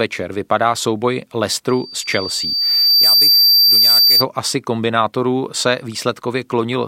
večer vypadá souboj Lestru s Chelsea. Já bych do nějakého asi kombinátoru se výsledkově klonil